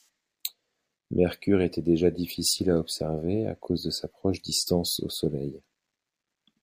Mercure était déjà difficile à observer, à cause de sa proche distance au Soleil.